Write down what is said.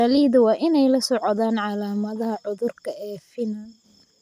Beeralayda waa inay la socdaan calaamadaha cudurka ee finan.